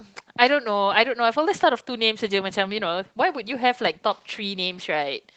I don't know I don't know I follow these type of two names aje you know why would you have like top three names right